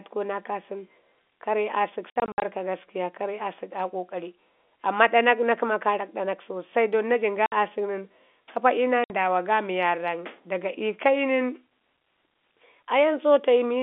təko na kaa səni karre aasək sambarrka gaskiya karre aasək aa ƙoƙari. Amman ɗanak na kəma karak sosai don na jin ga i aasək nən kapa iyu naa ndaawa ga waarra da ika yu nən ayam sotai